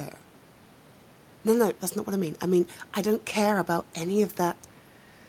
no, no, that's not what I mean. I mean, I don't care about any of that